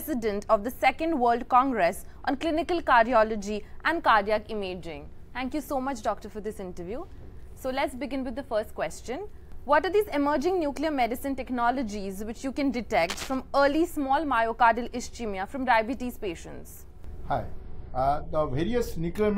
President of the Second World Congress on Clinical Cardiology and Cardiac Imaging. Thank you so much, Doctor, for this interview. So let's begin with the first question. What are these emerging nuclear medicine technologies which you can detect from early small myocardial ischemia from diabetes patients? Hi. Uh, the various nuclear